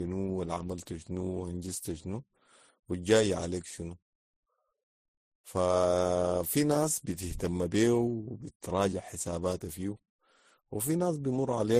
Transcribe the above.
شنو والعملتو شنو وانجزت شنو والجاي عليك شنو في ناس بتهتم بيو وبتراجع حساباتا فيو وفي ناس بيمر عليها